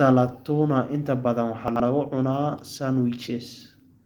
Salad Tuna inta badan waxaa lagu cunaa sandwiches.